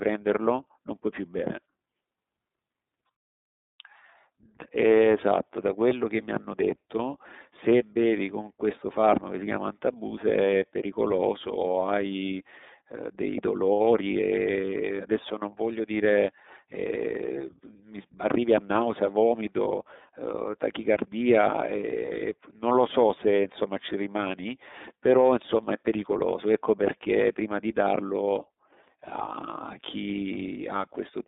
prenderlo non puoi più bere. D- eh, Esatto, da quello che mi hanno detto, se bevi con questo farmaco che si chiama Antabuse è pericoloso, hai eh, dei dolori e adesso non voglio dire eh, mi s- arrivi a nausea, vomito, eh, tachicardia, e- non lo so se insomma ci rimani, però insomma è pericoloso. Ecco perché prima di darlo a chi ha questo